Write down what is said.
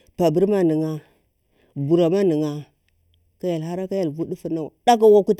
pabur ma nu'ya, bua ma nu'ya ka hyelhara kara vu suna